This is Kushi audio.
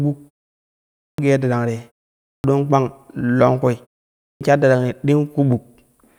buk gee darang te don kpang longkui shar darang te ding ku buk